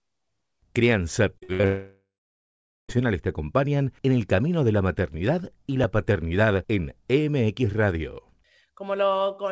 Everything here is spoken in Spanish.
Crianza TV profesionales te acompañan en el camino de la maternidad y la paternidad en MX Radio. Como lo